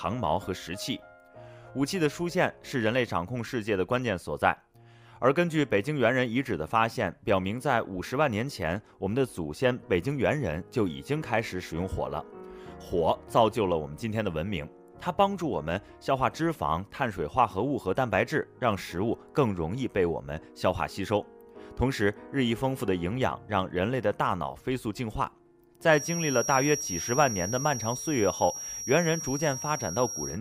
长矛和石器。武器的出现是人类掌控世界的关键所在。而根据北京猿人遗址的发现，表明在五十万年前，我们的祖先北京猿人就已经开始使用火了。火造就了我们今天的文明。它帮助我们消化脂肪、碳水化合物和蛋白质，让食物更容易被我们消化吸收。同时，日益丰富的营养让人类的大脑飞速进化。在经历了大约几十万年的漫长岁月后，猿人逐渐发展到古人